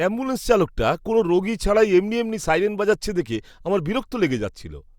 Ambulance চালকটা কোনও রোগী ছাড়াই এমনি এমনি সাইরেন বাজাচ্ছে দেখে আমার বিরক্ত লেগে যাচ্ছিল।